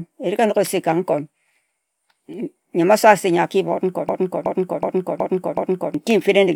Nyam-oso asi m-bup nkon, n-ki ka mfin